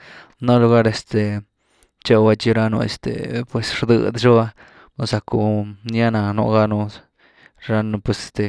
nu luguar este tcheu tchi ranu este pues rdëdy raba, val zacku nickla nuganu ránu pues este